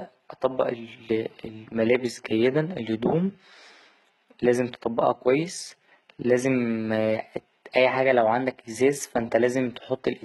أطبق ال ـ الملابس جيدا الهدوم لازم تطبقها كويس لازم أي حاجة لو عندك أزاز فا أنت لازم تحط